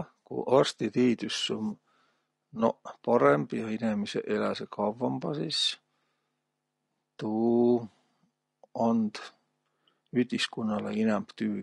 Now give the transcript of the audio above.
ku arstitiidüs um noq parõmb ja inemiseq eläseq kavvamba, sis tuu and ütiskunnalõ inämb